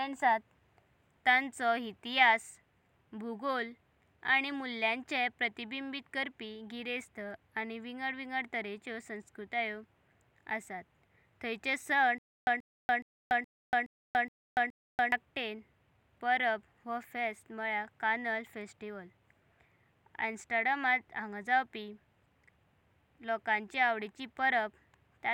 ताचो इतिहास। भूगोल आनी मुल्यांचे प्रतिबिंबीत करपी गिरेस्ता आनी विंगड विंगड तारेंचो संस्कृतया आसा। थयाचे सण ग्राकतेनपरब अनाम्स्टरडाम हांगा जावपी लोकानाचा आवडीची परब।